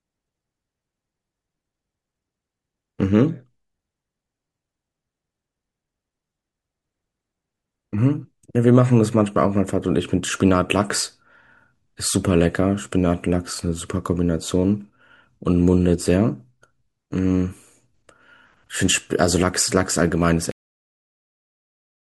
Mhm. Mhm. Ja, wir machen das manchmal auch, mein Vater und ich, mit Spinatlachs. Ist super lecker. Spinatlachs ist eine super Kombination und mundet sehr. Mhm. Ich finde, Sp- also Lachs, Lachs allgemein ist